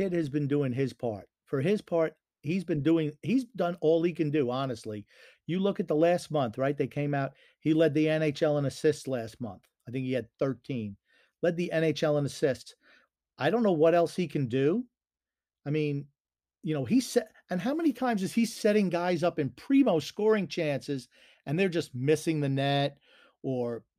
has been doing his part. For his part, he's been doing he's done all he can do honestly you look at the last month right they came out he led the nhl in assists last month i think he had 13 led the nhl in assists i don't know what else he can do I mean, you know, he set and how many times is he setting guys up in primo scoring chances and they're just missing the net or,